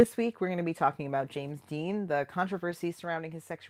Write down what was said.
This week, we're going to be talking about James Dean, the controversy surrounding his